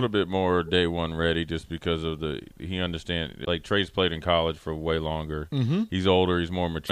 little bit more day one ready, just because of the he understand like Trey's played in college for way longer. Mm-hmm. He's older. He's more mature.